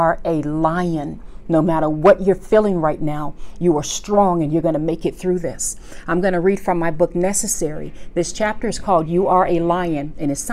are a lion. No matter what you're feeling right now, you are strong and you're going to make it through this. I'm going to read from my book, Necessary. This chapter is called You Are a Lion, and it's